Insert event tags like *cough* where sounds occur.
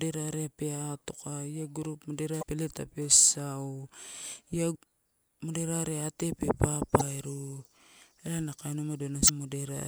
moderate pe atoka, ia group modera peleta pe sasau, ia moderaea ate pe *noise* papairu ela na kainua, na moderae